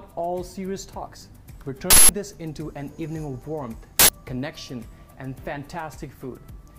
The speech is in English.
all serious talks. We're turning this into an evening of warmth, connection, and fantastic food.